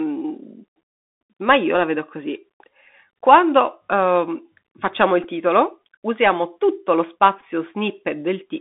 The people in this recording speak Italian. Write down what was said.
ma io la vedo così. Quando um, facciamo il titolo, usiamo tutto lo spazio snippet del, ti-